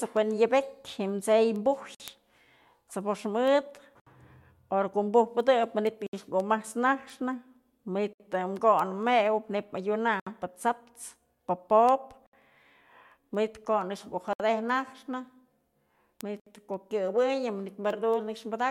we'en yëbekyë ji'i tse'ey bujyë t's¨]ebox mëdë ora ko'o bujpëdëp manytë nëkxë kumat'snaxnë manytë kon mëwëp neyb adyunanyë pë t'saps pë pop mnaytë kon nëkxë kujedet naxnëmanytë ko'o kyëwënyë manytë verdura nëkxë